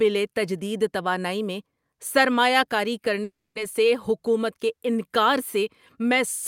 قابل تجدید توانائی میں سرمایہ کاری کرنے سے حکومت کے انکار سے میں